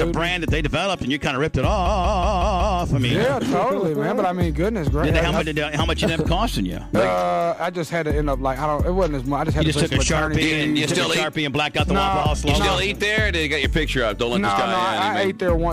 a, brand that they developed, and you kind of ripped it off. I mean, yeah, totally, man. But I mean, goodness gracious. How much? How much ended up costing you? Uh, I just had to end up like I don't. It wasn't as much. I just had you to just took a sharp Sharpie. You still eat? Sharpie and black out the no, Waffle House. You still eat there? Did you got your picture up? Don't let no, this guy. No, I, I ate there once